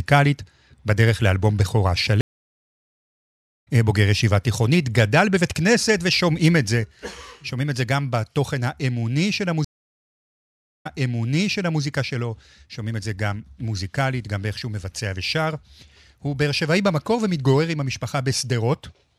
המוזיקלית, בדרך לאלבום בכורה שלו. אה, בוגר ישיבה תיכונית, גדל בבית כנסת ושומעים את זה. שומעים את זה גם בתוכן האמוני של המוזיקה שלו, שומעים את זה גם מוזיקלית, גם באיך שהוא מבצע ושר. הוא באר שבעי במקור ומתגורר עם המשפחה בשדרות,